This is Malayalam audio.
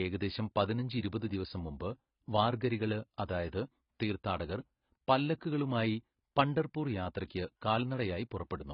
ഏകദേശം പതിനഞ്ച്, ഇരുപത് ദിവസം മുമ്പ് വാർകരികള് അതായത് തീർഥാടകർ പല്ലക്കുകളുമായി പംഢർപൂർ യാത്രക്ക് കാല്നടയായി പുറപ്പെടുന്നു.